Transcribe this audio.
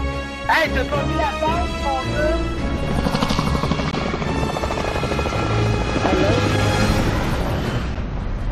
Hey, Hello?